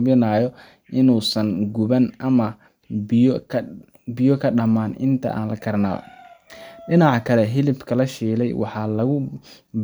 hubinayo inuusan guban ama biyo ka dhamaan inta uu karinayo. Dhinaca kale, hilibka la shiilayo waxaa lagu